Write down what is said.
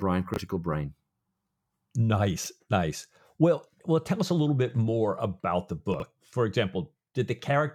O'Brian critical brain. Nice, nice. Well, well, tell us a little bit more about the book. For example, did the characters,